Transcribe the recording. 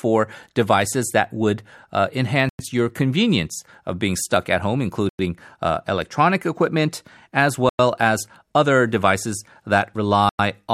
for devices that would uh, enhance your convenience of being stuck at home, including uh, electronic equipment as well as other devices that rely